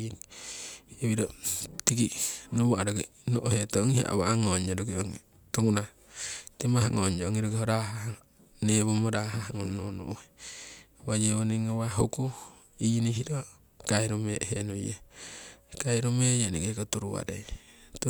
iwiro tiki nawa' roki no'he tong ong hiya awa'a ngonyo ogi toku nah timah ngon yo newummo roki ho rahah ngung newummo nu'nuhe uwa yewoning ngawah huku inihiro kairumeehe nuiye kairu meiyo eneke ko turu warei.